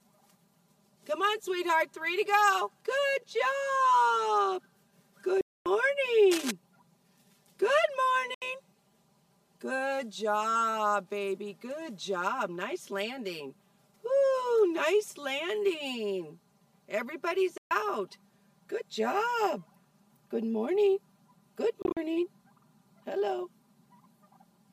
Come on, sweetheart. Three to go. Good job. Good morning. Good morning. Good job, baby. Good job. Nice landing. Woo, nice landing. Everybody's out. Good job. Good morning. Good morning. Hello.